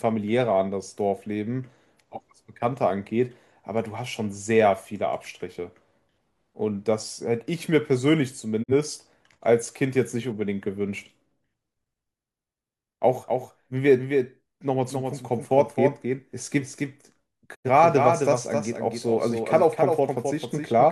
familiärer an, das Dorfleben, auch was Bekannte angeht. Aber du hast schon sehr viele Abstriche. Und das hätte ich mir persönlich zumindest als Kind jetzt nicht unbedingt gewünscht. Auch wenn wir nochmal zum Punkt Komfort gehen, es gibt gerade was das angeht auch so, also ich kann auf Komfort verzichten, klar,